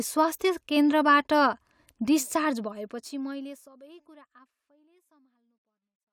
स्वास्थ्य केन्द्रबाट डिस्चार्ज भएपछि मैले सबै कुरा आफैँले सम्हाल्नु पर्नेछ।